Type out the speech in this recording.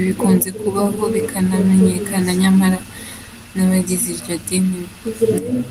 bikunze kubaho bikanamenyekana, nyamara abagizi iryo dini bakabigira